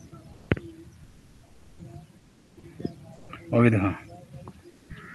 और भी दिखा